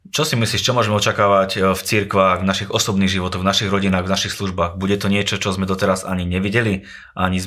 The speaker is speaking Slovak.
Čo si myslíš, čo môžeme očakávať e, v cirkvách, v našich osobných životoch, v našich rodinách, v našich službách? Bude to niečo, čo sme doteraz ani nevideli, ani